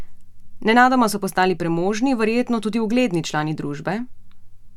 Nenadoma so postali premožni, verjetno tudi ugledni člani družbe?